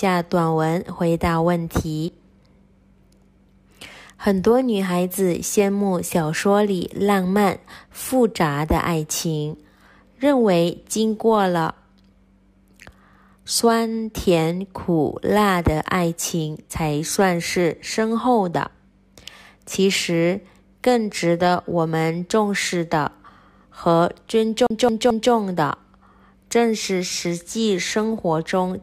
下短文回答问题。很多女孩子羡慕小说里浪漫复杂的爱情，认为经过了酸甜苦辣的爱情才算是深厚的。其实，更值得我们重视的和尊重的。正是实际生活中